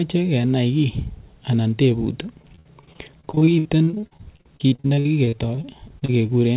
kenai kiy anan tebut komiten kit ne kigetoi ne kekuren